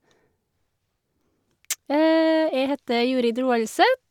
Jeg heter Jorid Roaldset.